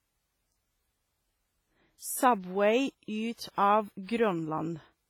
Subway ut av Grønland!